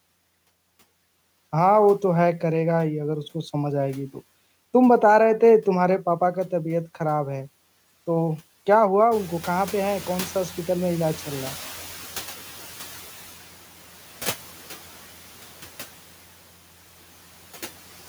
हाँ वो तो है करेगा ही अगर उसको समझ आएगी तो तुम बता रहे थे तुम्हारे पापा का तबीयत खराब है तो क्या हुआ उनको कहाँ पे है कौन सा हॉस्पिटल में इलाज चल रहा